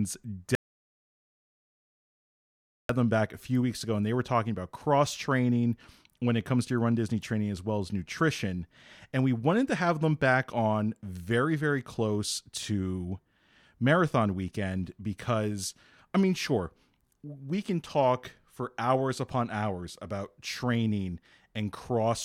had them back a few weeks ago, and they were talking about cross training when it comes to your Run Disney training as well as nutrition. And we wanted to have them back on very, very close to marathon weekend because, I mean, sure, we can talk for hours upon hours about training and cross